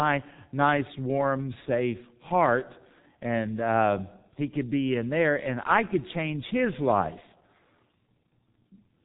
my nice, warm, safe heart, and uh, He could be in there, and I could change His life